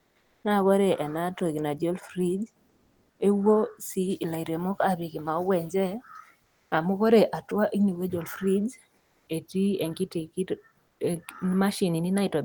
Naa ore ena toki naji olfrij ewuo sii ilairemok apik imaua enche amu ore atua ine wueji olfrij, etii enkiti, imashinini naitobir